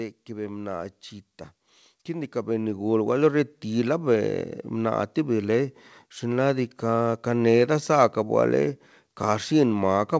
kebie nai c̱hita kindika lor be gole retila be a tu be le xinladika kanega saaka wa le kar llien maka